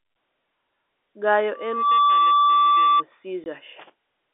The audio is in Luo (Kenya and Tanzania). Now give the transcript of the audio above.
Gayo en kokalo kuom geng'o seizures.